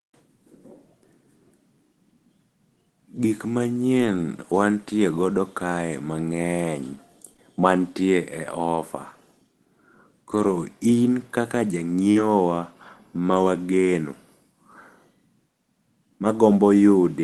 Gik manyien wantie godo kae mang'eny mantie e ofa, koro in kaka jang'iewo wa mawageno, magombo yude